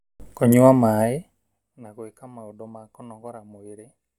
kũnyua maĩ, na gwĩka maũndũ ma kũnogora mwĩrĩ,